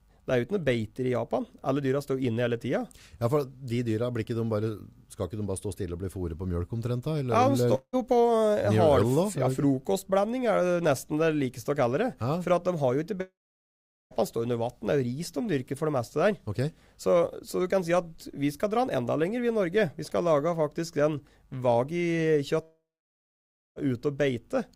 det er jo ikke noe beiter i Japan. Alle dyra står inne hele tida. Ja, for de dyra blir ikke de bare, skal ikke de bare stå stille og bli fôret på mjølk omtrent? da? Eller, ja, de står jo på hard, ja, frokostblanding, er det nesten det likeste å kalle det. Ja. For at de har jo ikke Japan står under vann. Det er jo ris de dyrker for det meste der. Okay. Så, så, du kan si at vi skal dra den enda lenger, vi i Norge. Vi skal lage faktisk den vagi-kjøttet er ute og beite,